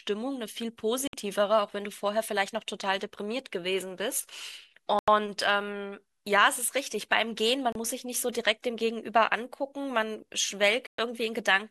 Stimmung, eine viel positivere, auch wenn du vorher vielleicht noch total deprimiert gewesen bist. Und ähm, ja, es ist richtig. Beim Gehen, man muss sich nicht so direkt dem Gegenüber angucken. Man schwelgt irgendwie in Gedanken